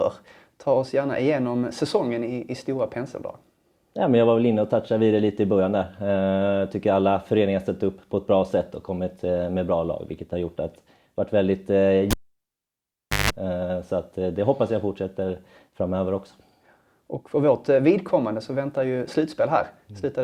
Ta oss gärna igenom säsongen i, i stora penseldrag. Ja, men jag var väl inne och touchade vid det lite i början där. Jag eh, tycker alla föreningar ställt upp på ett bra sätt och kommit eh, med bra lag vilket har gjort att det varit väldigt Så att det hoppas jag fortsätter framöver också. Och för vårt vidkommande så väntar ju slutspel här. Slutade